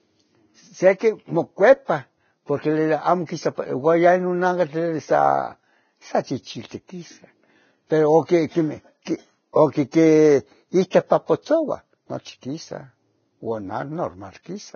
seque mocuepa porque lele amo quisa pa, uan yen non nagatl sa chichiltic quisa, pero o que quemeh oquiqui, quehtipapotzouah nochi quisa uan nan normal quisa